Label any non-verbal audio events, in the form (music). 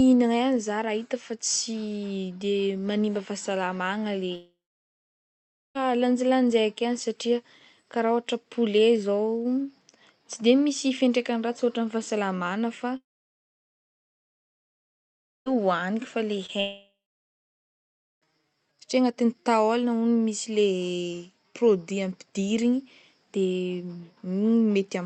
Mihignana ihany za raha hita fa tsy (hesitation) de manimba fahasalamagna le (hesitation) lanjalanjaiko ihany satria karaha ôhatra poulet zao o tsy de misy fiantraikany ratsy ôhatran'ny fahasalamana fa hoagniko fa le satria agnatin'ny taôlany hono misy le (hesitation) produit ampidirigny de (hesitation) igny mety